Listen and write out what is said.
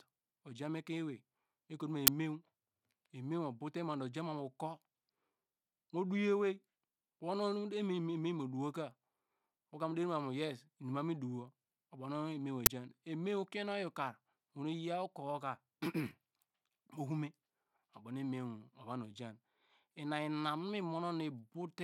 mu ekein ewei mekutu mamu emany emany obowte madu ojeite mamu ukur mu dowo ewei wonu emany mu dowoka woka mu deri manu yes, mum abow miduwo oyi bonu emany ojan emany okienu oyi okar mu yor ukor woka mu hume mubow nu emany ovanu ojan ina inam nu mi mon okonu ibowte